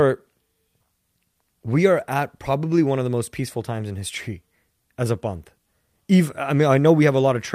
are we are at probably one of the most peaceful times in history as a Panth. Even, I mean, I know we have a lot of